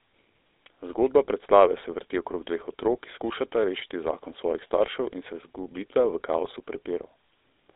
Zgodba predstave se vrti okrog dveh otrok, ki skušata rešiti zakon svojih staršev in se izgubita v kaosu prepirov.